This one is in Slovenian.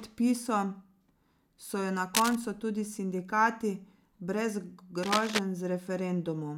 podpisom, so jo na koncu tudi sindikati, brez groženj z referendumom.